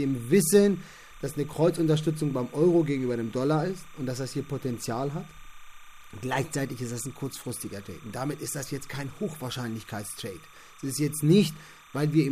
dem Wissen, dass eine Kreuzunterstützung beim Euro gegenüber dem Dollar ist und dass das hier Potenzial hat. Gleichzeitig ist das ein kurzfristiger Trade. Und damit ist das jetzt kein Hochwahrscheinlichkeitstrade. Es ist jetzt nicht, weil wir im